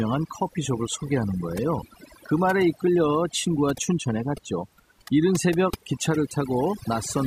유명한 커피숍을 소개하는 거예요. 그 말에 이끌려 친구와 춘천에 갔죠. 이른 새벽 기차를 타고 낯선